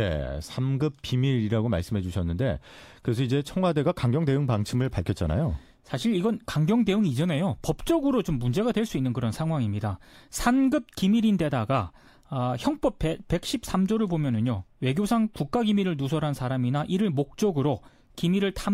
예, 3급 비밀이라고 말씀해 주셨는데 그래서 이제 청와대가 강경 대응 방침을 밝혔잖아요. 사실 이건 강경 대응 이전에요. 법적으로 좀 문제가 될 수 있는 그런 상황입니다. 3급 기밀인데다가 아, 형법 1 1 3조를 보면은요. 외교상 국가 기밀을 누설한 사람이나 이를 목적으로 기밀을 탐지